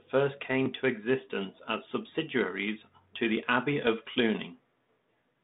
first came to existence as subsidiaries to the Abbey of Cluny.